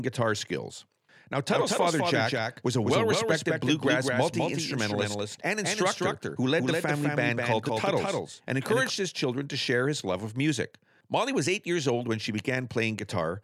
guitar skills. Now, Tuttle's father, Jack, was a well respected bluegrass multi instrumentalist and instructor who led the family band called the Tuttles and encouraged his children to share his love of music. Molly was eight years old when she began playing guitar,